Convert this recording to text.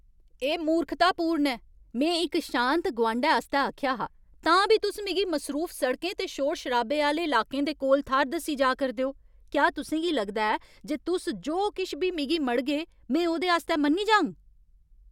एह् मूर्खतापूर्ण ऐ। में इक शांत गुआंढै आस्तै आखेआ हा, तां बी तुस मिगी मसरूफ सड़कें ते शोर शराबे आह्‌ले लाकें दे कोल थाह्‌र दस्सी जा करदे ओ। क्या तुसें गी लगदा ऐ जे तुस जो किश बी मिगी मढ़गे , में ओह्दे आस्तै मन्नी जाङ?